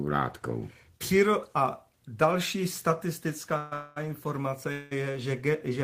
látkou. Přiro- a Další statistická informace je, že, ge, že